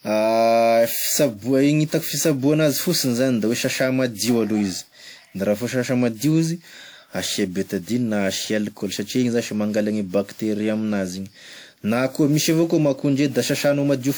Fisaboa igny gn'hitako fisaboa anazy fotsiny zany da oe sasà madio aloha izy, da rafa sasà madio izy, asia e betadine na asia alikôly satria igny zasy e mangala gne bakteria aminazy igny, na koa misy avao koa mako ndre da sasanao madio